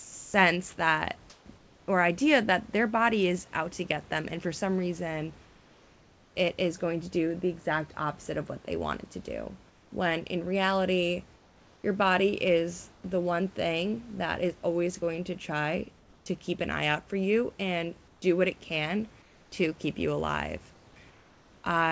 sense that or idea that their body is out to get them and for some reason it is going to do the exact opposite of what they want it to do when in reality your body is the one thing that is always going to try to keep an eye out for you and do what it can to keep you alive